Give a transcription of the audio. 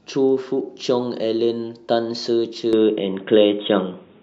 Choe Fook Cheong Alan Tan Ser Cher and Claire Chiang